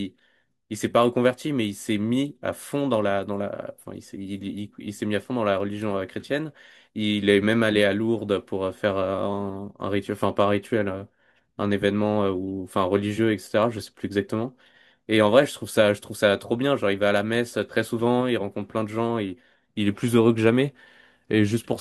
il s'est pas reconverti, mais il s'est mis à fond dans la, dans la, enfin, il s'est, il, il- il s'est mis à fond dans la religion euh, chrétienne. Il est même allé à Lourdes pour euh, faire euh, un, un rituel, enfin, pas un rituel, euh, un événement euh, ou, enfin, religieux, etc. Je sais plus exactement. Et en vrai, je trouve ça, je trouve ça trop bien. Genre, il va à la messe euh, très souvent, il rencontre plein de gens, il, il est plus heureux que jamais. Et juste pour